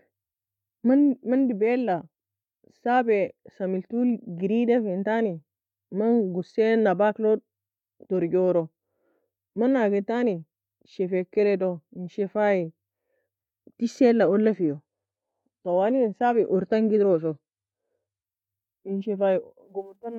Men men dibela sabi samil toule girida fentani men gussaeb en abak log torjuro mena agentani shefa waeka elidow in shefa ye tise la oula feiwe twali in Sabi uor tanga oderoso in shefa e gomur tana